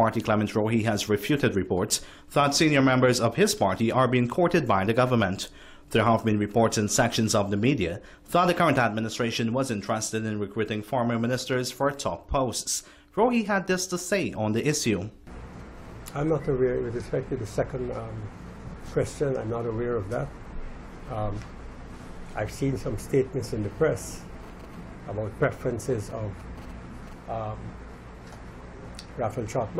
Party Clement Rohee has refuted reports that senior members of his party are being courted by the government. There have been reports in sections of the media that the current administration was interested in recruiting former ministers for top posts. Rohee had this to say on the issue. I'm not aware, with respect to the second um, question, I'm not aware of that. Um, I've seen some statements in the press about preferences of um, Raphael Chapman.